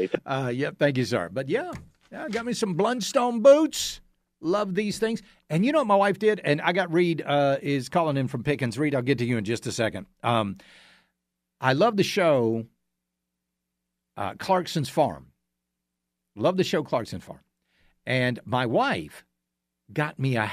Uh, yep. Yeah, thank you, sir. But yeah, yeah, got me some Blundstone boots. Love these things. And you know what my wife did? And I got Reed uh, is calling in from Pickens. Reed, I'll get to you in just a second. Um, I love the show uh, Clarkson's Farm. Love the show Clarkson Farm. And my wife got me a